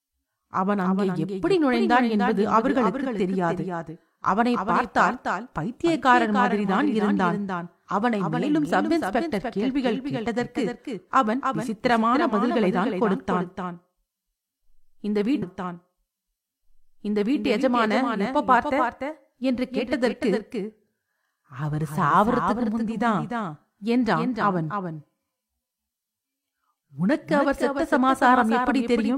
அவன் அங்கே எப்படி நுழைந்தான் என்பது அவர்களுக்கு தெரியாது அவனை பார்த்தால் பைத்தியக்காரன் மாதிரிதான் இருந்தான் அவனை மேலும் சப் இன்ஸ்பெக்டர் கேள்விகள் கேட்டதற்கு அவன் விசித்திரமான பதில்களை தான் கொடுத்தான் இந்த வீட்டு எஜமான எப்ப பார்த்த என்று கேட்டதற்கு அவர் சாவரத்துக்கு முந்திதான் என்றான் அவன் உனக்கு அவர் செத்த சமாசாரம் எப்படி தெரியும்